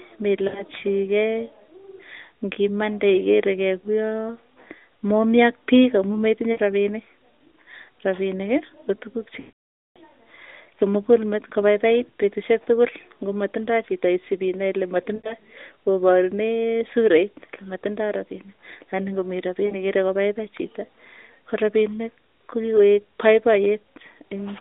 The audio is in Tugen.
melachi gei ngimande igere kei guyo momi ak pik amu, metinye rapinik raponok ko tuguk che kimugul, met kopaipait petusiek tugul ngo matindoi chito. Shipinoe ile matindoi koparune surait ilematindoi rapinik anan komi rapinik igere ko paipai chito korapinik ko kigoek poipoiyet eny